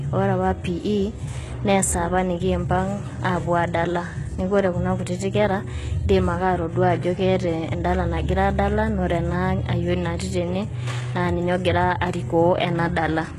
ore apa pii na esaa apa nikimpang apuo adala, niaku ore kuna kutiti kera indim ake atodua ajo keeta endala nangira adala na ore ena ayioni natii tene na ninye ongira ariko ena dala.